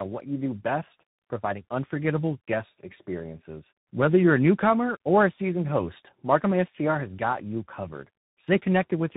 on what you do best providing unforgettable guest experiences. Whether you're a newcomer or a seasoned host, MarketMySTR has got you covered. Stay connected with